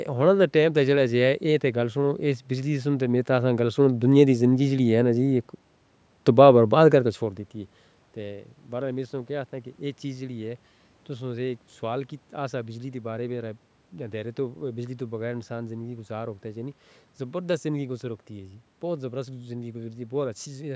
ہونندہ ٹیمہ تے جڑا جیہے، این تے گل سنو، اس بجلی دی سن تے میں تاساں گل سنو، دنیا دی زندگی جڑی ہے نا جی، تباہ برباد کر کے چھوڑی دی ہے، تے برہاں میرے سنوں کہہ ستا کہ ای چیز جڑی ہے، تسوں سے ایک سوال کیت آسہ بجلی دی بارے میں، اندھیرے تو بجلی تو بغیر انسان زندگی گزارہ رکتی ہے جنی، زبردست زندگی گزارہ رکتی ہے جی، بہت زبردست زندگی گزارہ دی ہے، بہت اچھی